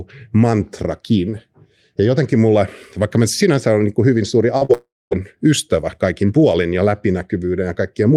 mantrakin. Ja jotenkin mulle, vaikka mä sinänsä olen niin hyvin suuri avoimuuden ystävä kaikin puolin ja läpinäkyvyyden ja kaikkien